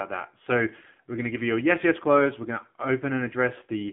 that. So, we're going to give you a yes, yes close. We're going to open and address the